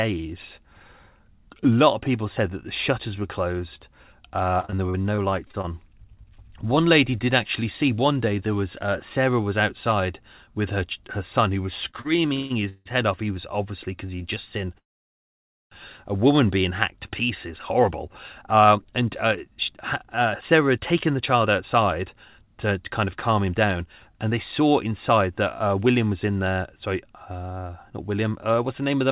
days, a lot of people said that the shutters were closed uh, and there were no lights on. One lady did actually see one day there was uh, Sarah was outside with her her son who was screaming his head off. He was obviously because he'd just seen a woman being hacked to pieces, horrible. Um, and uh, she, uh, Sarah had taken the child outside to, to kind of calm him down, and they saw inside that uh, William was in there. Sorry, uh, not William. Uh, what's the name of the